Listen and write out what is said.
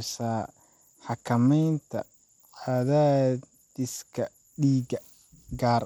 caawisaa xakamaynta cadaadiska dhiigga, gaar